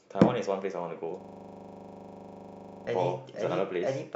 Taiwan is one place I want to go Nepal is another place